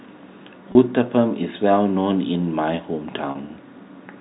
Uthapam is well known in my hometown